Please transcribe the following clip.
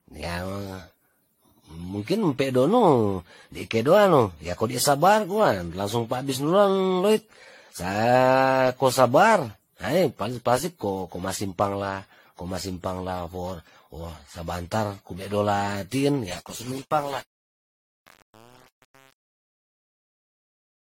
Nea mungkin empe' donung di' kodeanung ya kodi'a sabar kumaan langsung pa' bis nurulang luit, saa ko sabar aee pas pasti ko komasimpang la, komasimpang la for ohhh sabantar kube' dola tin ya kusumempang lah umpama ko makatola lima puluh ribu,